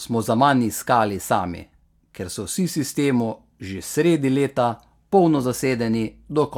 smo zaman iskali sami, ker so vsi v sistemu že sredi leta polno zasedeni do